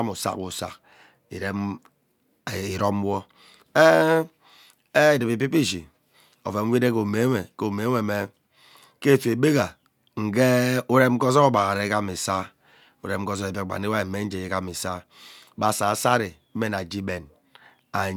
ame usak wo usak iremm iromwo eee ee edubo ibib ishi oven we ire ke omewe ke omewe mm ke efu ghega ugeee urem gee ozot ugbaraghara igham isa urem gee zoi biakpan ewe nume ngee igham isa be asaso ari mme nagee igben